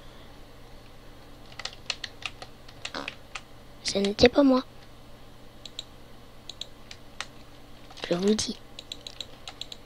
Ce n'était pas moi. Je vous dis.